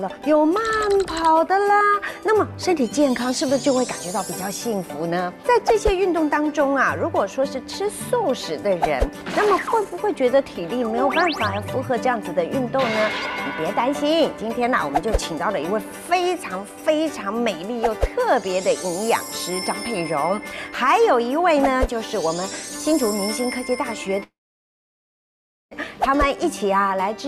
啦，有慢跑的啦。那么身体健康是不是就会感觉到比较幸福呢？在这些运动当中啊，如果说是吃素食的人，那么会不会觉得体力没有办法符合这样子的运动呢？你别担心，今天呐我们就请到了一位非常非常美丽又特别的营养师张佩蓉，还有一位呢，就是我们新竹明星科技大学的他们一起啊来制